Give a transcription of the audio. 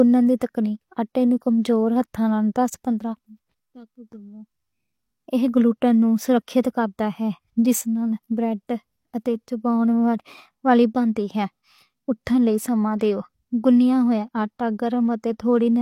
گُندن دی تکنیک، آٹے نوں کمزور ہتھ ایہ گلوٹن نوں محفوظ رکھدا ہے۔ جس نال بریڈ چباؤن والی بنتی ہے۔ اٹھن دے سمے تے گُندا ہویا آٹا گُرم اتے تھوڑی